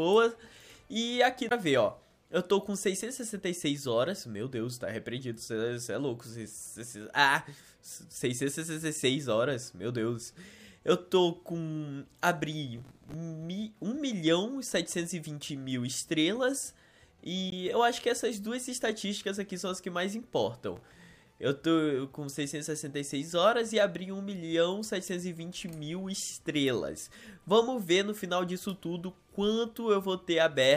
boa. E aqui ver, ó. Eu tô com 666 horas. Meu Deus, tá repreendido. Você é louco. Cê, cê, cê, ah, 666 horas. Meu Deus. Eu tô com. Abri mi, 1 milhão e 720 mil estrelas. E eu acho que essas duas estatísticas aqui são as que mais importam. Eu tô com 666 horas e abri 1 milhão 720 mil estrelas. Vamos ver no final disso tudo quanto eu vou ter aberto